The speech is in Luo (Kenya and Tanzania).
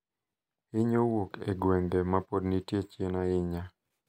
Hinyo wuok e gwenge mapod nitie chien ahinya,